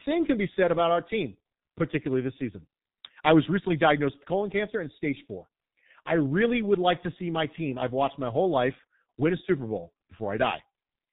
same can be said about our team, particularly this season. I was recently diagnosed with colon cancer in stage four. I really would like to see my team I've watched my whole life win a Super Bowl before I die.